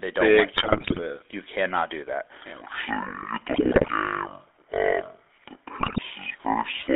they don't. Big want, chunks of it. You cannot do that. Yeah, so cool. you get the whole game. Um, the pace is very